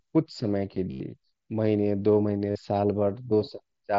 कुछ समय के लिए महीने दो महीने साल भर दो साल